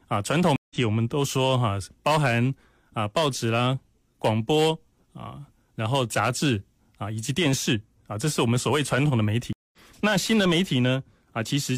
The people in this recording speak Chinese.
啊，传统体我们都说哈包含。啊，报纸啦，广播啊，然后杂志啊，以及电视啊，这是我们所谓传统的媒体。那新的媒体呢？啊，其实